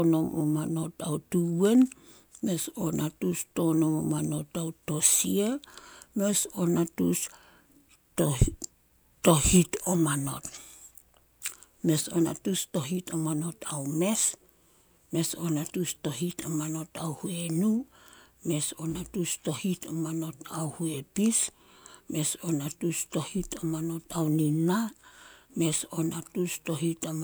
tonom o manot ao tuwen, mes o natus tonom o manot ao tosia, mes o natus tohi- tohit o manot. Mes o natus tohit o manot ao mes, mes o natus tohit o manot ao huenu, mes o natus tohit o manot ao huepis, mes o natus tohit o manot ao nina, mes o natus tohit o